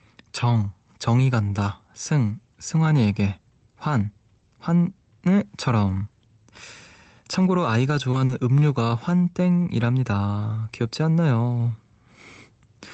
정, 정이 간다. 승, 승환이에게 환, 환처럼. 참고로 아이가 좋아하는 음료가 환땡이랍니다. 귀엽지 않나요?